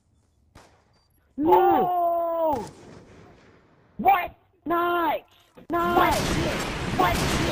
No! Oh! What? Nice! What?